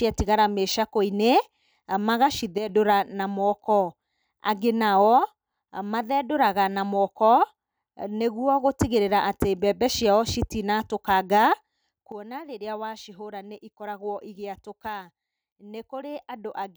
ciatigara mĩcakweinĩ magacithendũra na moko. Angĩ nao mathendũraga na moko nĩguo gũtigĩrĩra atĩ mbembe ciao citinatũkanga kuona rĩrĩa wacihũra nĩikoragwo cigĩatũka. Nĩkũrĩ andũ angĩ